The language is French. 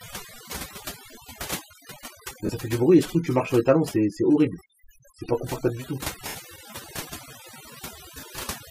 Mais ça fait du bruit, et surtout, tu marches sur les talons, c'est c'est horrible. C'est pas confortable du tout.